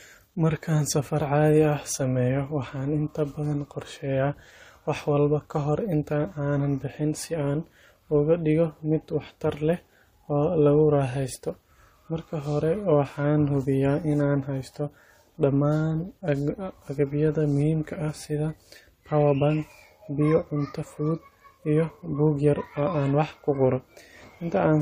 Markaan safar caadi ah sameeyo, waxaan inta badan qorsheeyaa wax walba ka hor inta aanan bixin si aan uga dhigo mid waxtar leh oo lagu raaxaysto. Marka hore, waxaan hubiyaa in aan haysto dhammaan agabyada muhiimka ah sida power bank, biyo, cunto fudud iyo buug yar oo aan wax ku qoro. Inta aan